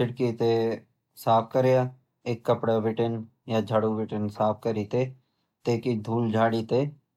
खिडकी तैं साफ करीया एक कपडा बटिन या झाडू बटिन साफ करी तैं तै की धूल झाडी तै